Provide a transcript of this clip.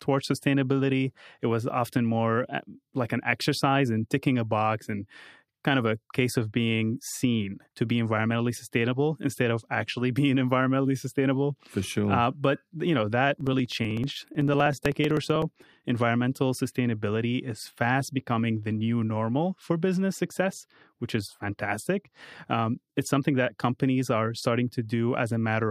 towards sustainability. It was often more uh, like an exercise in ticking a box and kind of a case of being seen to be environmentally sustainable instead of actually being environmentally sustainable. For sure. Uh, but you know that really changed in the last decade or so. Environmental sustainability is fast becoming the new normal for business success, which is fantastic. Um, it's something that companies are starting to do as a matter